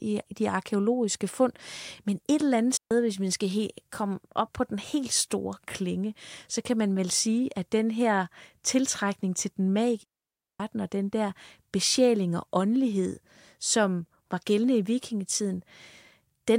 i, de arkeologiske fund. Men et eller andet sted, hvis man skal he- komme op på den helt store klinge, så kan man vel sige, at den her tiltrækning til den magiske verden og den der besjæling og åndelighed, som var gældende i vikingetiden, den